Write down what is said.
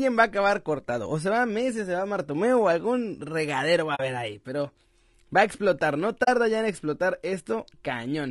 va a acabar cortado. O se va Messi, se va Martomeo, o algún regadero va haber ahí. Pero va a explotar. No tarda ya en explotar esto cañón.